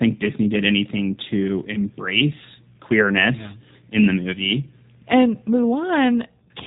think disney did anything to embrace queerness yeah. in the movie and mulan